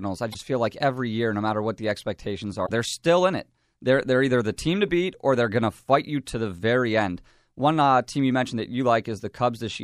I just feel like every year, no matter what the expectations are, they're still in it. They're they're either the team to beat or they're going to fight you to the very end. One uh, team you mentioned that you like is the Cubs this